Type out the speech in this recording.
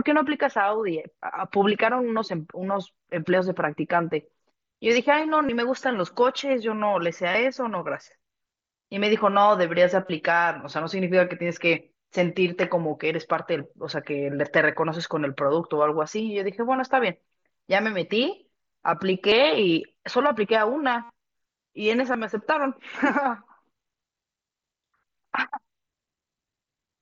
qué no aplicas a Audi? Ah, publicaron unos, em- unos empleos de practicante. Y yo dije, ay, no, ni me gustan los coches, yo no le sé a eso, no, gracias. Y me dijo, no, deberías de aplicar, o sea, no significa que tienes que sentirte como que eres parte, del- o sea, que le- te reconoces con el producto o algo así. Y yo dije, bueno, está bien. Ya me metí, apliqué y solo apliqué a una y en esa me aceptaron.